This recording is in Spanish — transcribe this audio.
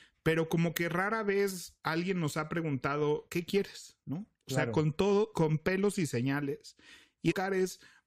pero como que rara vez alguien nos ha preguntado, ¿qué quieres? ¿No? O sea, con todo, con pelos y señales. Y CAR es,